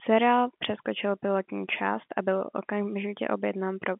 Seriál přeskočil pilotní část a byl okamžitě objednán pro